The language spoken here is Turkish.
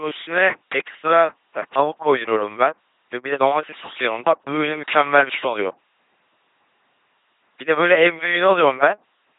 üstüne ekstra e, tavuk koyduruyorum ben. Ve bir de domates sosu yanında öyle mükemmel bir şey oluyor. Bir de böyle en büyüğünü alıyorum ben.